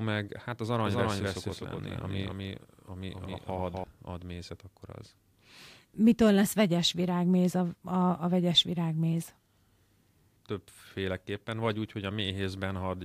meg, hát az aranyvesző szokott lenni, ami, ami a had ad mézet, akkor az. Mitől lesz vegyes virágméz a, a, a vegyes virágméz? többféleképpen, vagy úgy, hogy a méhészben hagy,